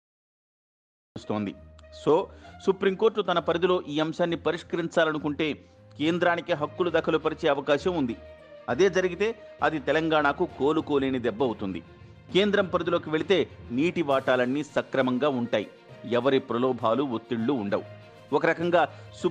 అనేది తెలుస్తోంది so supreme court తన పరిధిలో ఈ అంశాన్ని పరిష్కరించాలనుకుంటే కేంద్రానికి హక్కులు దఖలుపరిచే అవకాశం ఉంది అదే జరిగితే అది తెలంగాణకు కోలుకోలేని దెబ్బ అవుతుంది కేంద్రం పరిధిలోకి వెళితే నీటి వాటాలన్నీ సక్రమంగా ఉంటాయి ఎవరి ప్రలోభాలు ఒత్తిళ్లు ఉండవు ఒక రకంగా